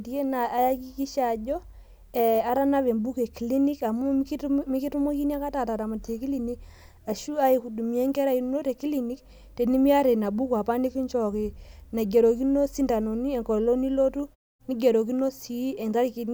naa ayakikisha ajo atanapa ebuku ekilinik, mikitumokini akata aihudumiya enkerai ino tinitu iya enapa buku nikichooki, nagerokino isindanoni, netii sii